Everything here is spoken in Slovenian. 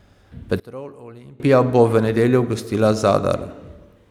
Petrol Olimpija bo v nedeljo gostila Zadar.